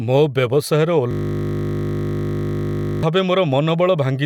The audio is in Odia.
ମୋ ବ୍ୟବସାୟର ଭାବେ ମୋର ମନୋବଳ